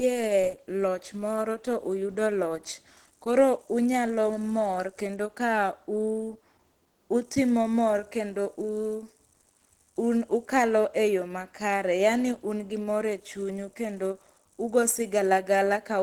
e loch moro to uyudo loch. Koro unyalo mor kendo, ka ah utimo mor, kendo ah un ukalo e yo makare yaani un gi mor e chunyu kendo ugoyo sigalagala